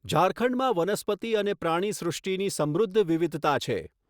ઝારખંડમાં વનસ્પતિ અને પ્રાણીસૃષ્ટિની સમૃદ્ધ વિવિધતા છે.